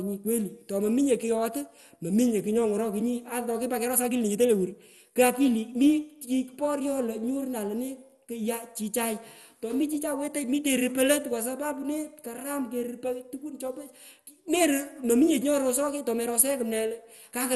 kweli tomomonye kighot uu mominye chii nyongoro kunyi ata takupa keros ata tokipa keros akilinechete lowur ka akili mi chii kuporyo lo nyoruna lone kuyai chichai tomi chichai wetoi lo mitenyi rupoi lot kusapapu nee karam kerupoi takun chopo ngerio mominye chii nyoroso kugh tomerosenyinye lo kakumne